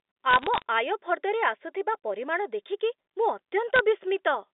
ଆମ ଆୟ ଫର୍ଦ୍ଦରେ ଆସୁଥିବା ପରିମାଣ ଦେଖିକି ମୁଁ ଅତ୍ୟନ୍ତ ବିସ୍ମିତ!